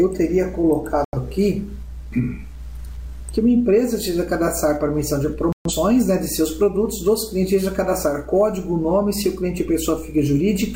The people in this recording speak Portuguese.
eu teria colocado aqui que uma empresa precisa cadastrar permissão de promoções né, de seus produtos, dos clientes precisa cadastrar código, nome, se o cliente é pessoa fica jurídica.